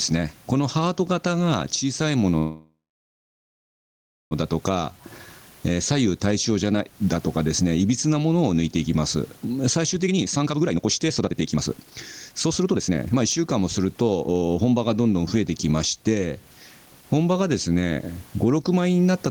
すね。このハート型が小さいものだとか、え左右対称じゃないだとかですね、いびつなものを抜いていきます。最終的に3株ぐらい残して育てていきます。そうするとですね、まあ、1週間もすると、本場がどんどん増えてきまして、本場がですね、5、6枚になった